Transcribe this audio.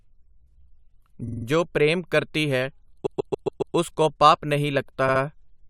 ਜੋ ਪ੍ਰੇਮ ਕਰਤੀ ਹੈ, ਉਸ ਕੋ ਪਾਪ ਨਹੀਂ ਲਗਤਾ ?”.